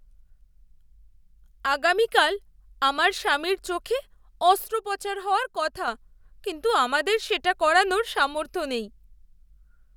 আগামীকাল আমার স্বামীর চোখে অস্ত্রোপচার হওয়ার কথা কিন্তু আমাদের সেটা করানোর সামর্থ্য নেই।